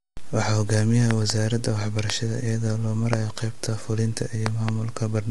Waxaa hogaaminaya Wasaaradda Waxbarashada iyadoo loo marayo qeybta fulinta iyo maamulka